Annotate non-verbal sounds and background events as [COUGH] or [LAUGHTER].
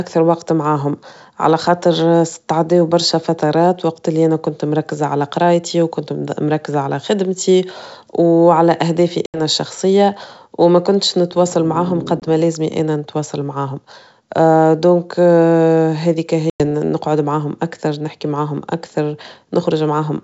اكثر وقت معهم، على خاطر ستعديو برشا فترات وقت اللي انا كنت مركزة على قرايتي وكنت مركزة على خدمتي.وعلى أهدافي انا الشخصية. وما كنتش نتواصل معاهم قد ما لازمي انا نتواصل معاهم [HESITATION] دوك [HESITATION] هاذيكا هي نقعد معاهم اكثر نحكي معاهم أكثر نخرج معهم